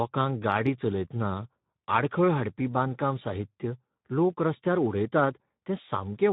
लोकांक गाडी चलयतना आडखळ हाडपी बांदकाम साहित्य लोक रस्त्यार उडयतात तें सामकें